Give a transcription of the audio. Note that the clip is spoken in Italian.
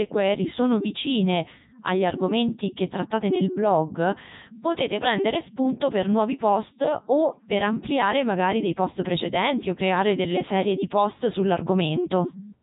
query sono vicine agli argomenti che trattate nel blog, potete prendere spunto per nuovi post o per ampliare magari dei post precedenti o creare delle serie di post sull'argomento.